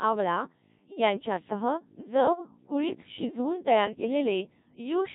आवळा यांच्यासह जव, कुळीथ शिजवून तयार केलेले यूष